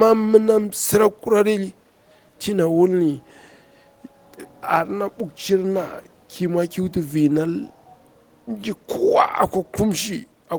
mi nam msira kurali tina wulni ar na bwukcir na ki mwo ki wuti vina llh mji kowa akwa kumshi